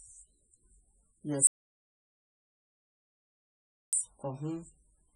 ñásoo kohũũ